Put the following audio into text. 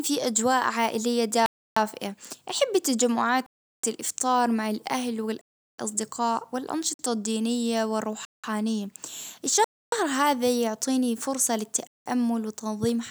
في أجواء عائلية دافئة، أحبة تجمعات الإفطار مع الأهل والأصدقاء والأنشطة الدينية والروحانية، الشهر هذا يعطيني فرصة للتأمل وتنظيم